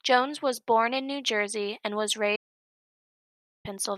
Jones was born in New Jersey, and was raised